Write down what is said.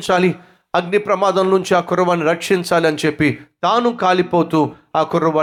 అగ్ని ప్రమాదం నుంచి ఆ కుర్రవాణ్ణి రక్షించాలి అని చెప్పి తాను కాలిపోతూ ఆ కుర్రవాణ్ణి